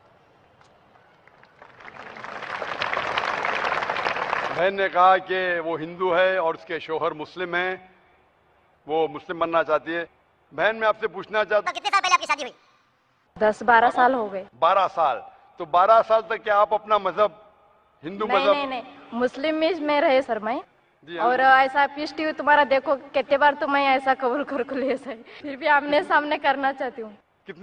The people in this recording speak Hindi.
बहन ने कहा कि वो हिंदू है और उसके शोहर मुस्लिम हैं वो मुस्लिम बनना चाहती है बहन मैं आपसे पूछना चाहता हूँ कितने साल पहले आपकी शादी हुई दस बारह साल हो गए बारह साल तो 12 साल तक क्या आप अपना मजहब हिंदू नहीं, मजहब नहीं नहीं मुस्लिम में रहे सर मैं हाँ। और ऐसा पीस टीवी तुम्हारा देखो कितने बार तो मैं ऐसा कबूल कर ले सर फिर भी आमने सामने करना चाहती हूँ कितने